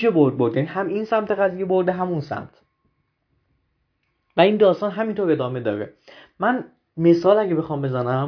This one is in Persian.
میشه برد برد یعنی هم این سمت قضیه برده همون سمت و این داستان همینطور ادامه داره من مثال اگه بخوام بزنم